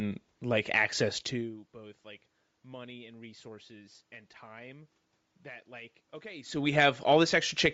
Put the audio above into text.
like access to both like money and resources and time that like okay so we have all this extra chicken